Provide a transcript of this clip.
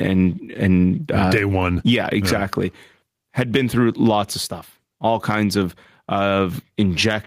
and and uh, day one. Yeah, exactly. Yeah. Had been through lots of stuff, all kinds of of injections,